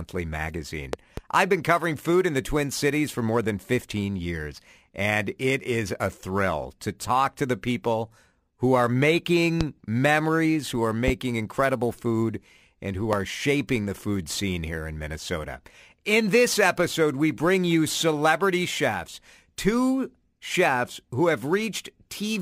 Monthly Magazine. I've been covering food in the Twin Cities for more than 15 years, and it is a thrill to talk to the people who are making memories, who are making incredible food, and who are shaping the food scene here in Minnesota. In this episode, we bring you celebrity chefs, two chefs who have reached TV